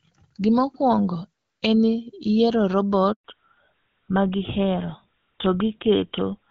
Gimokwongo en yiero robot magihero to giketo